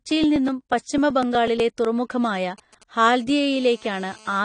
കൊച്ചിയിൽ നിന്നും പശ്ചിമബംഗാളിലെ തുറമുഖമായ ഹാൽദിയയിലേക്കാണ്